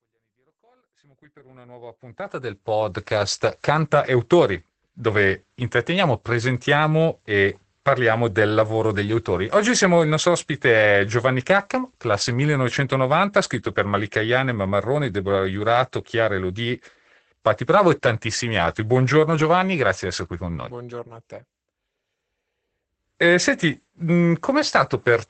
Pogliani di Rocol, siamo qui per una nuova puntata del podcast Canta e Autori, dove intratteniamo, presentiamo e parliamo del lavoro degli autori. Oggi siamo, il nostro ospite è Giovanni Caccamo, classe 1990, scritto per Malika Iane, Mamarroni, Deborah Jurato, Chiara Elodie, Patti Bravo e tantissimi altri. Buongiorno Giovanni, grazie di essere qui con noi. Buongiorno a te. Eh, senti, com'è stato per